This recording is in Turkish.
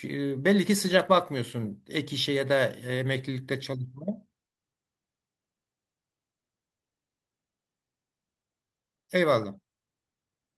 e, belli ki sıcak bakmıyorsun ek işe ya da e, emeklilikte çalışma. Eyvallah.